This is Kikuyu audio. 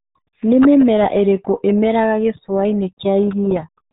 Nĩ mĩmera ĩrĩko ĩmeraga gĩcũa-inĩ kĩa iria?